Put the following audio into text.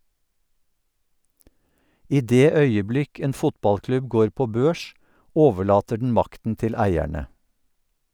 I det øyeblikk en fotballklubb går på børs, overlater den makten til eierne.